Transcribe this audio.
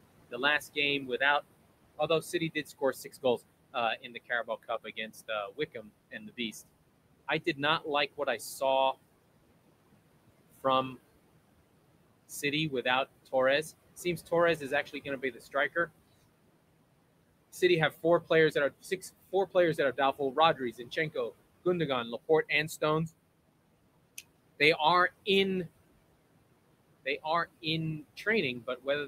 the last game without, although City did score six goals uh, in the Carabao Cup against uh, Wycombe and the Beast. I did not like what I saw from City without Torres. Seems Torres is actually going to be the striker. City have four players that are six, four players that are doubtful: Rodri, Zinchenko, Gundogan, Laporte, and Stones. They are in they are in training, but whether they're able